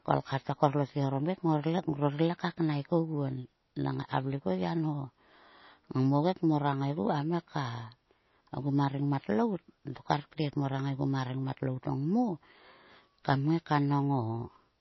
kolkha to korlotge orom yek ngrorlek ngrorlek ka knaik oguon. Nang ngaka vle kuon gia nho. Ngmo yek ngora ngaigu kam ngai ka. Ogu ma rengmat lout. Dok kar ktet, mora ngaigu ma rengmat lout ngmo. Kam ngai ka nhong o